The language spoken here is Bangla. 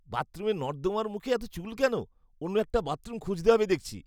বাথরুমের নর্দমার মুখে এত চুল কেন? অন্য একটা বাথরুম খুঁজতে হবে দেখছি।